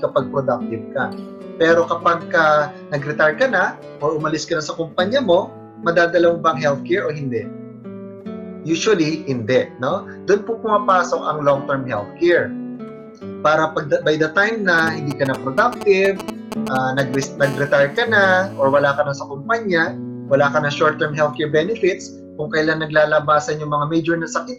kapag productive ka. Pero kapag ka nag-retire ka na or umalis ka na sa kumpanya mo, madadala mo bang healthcare o hindi? Usually, hindi. No? Doon po pumapasok ang long-term healthcare. Para pag, by the time na hindi ka na productive, uh, nag-retire ka na, or wala ka na sa kumpanya, wala ka na short-term healthcare benefits, kung kailan naglalabasan yung mga major na sakit